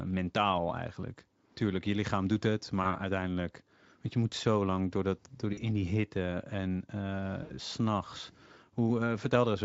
mentaal eigenlijk? Tuurlijk, je lichaam doet het, maar uiteindelijk. Want je moet zo lang door, dat, door die, in die hitte en s s'nachts. Hoe, vertel er eens